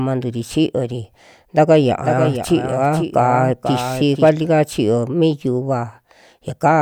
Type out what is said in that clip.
kamantu'ri chiyori, ntaka ña'a chioa ka'á kisi kualika chiyo mi yuva, yakaa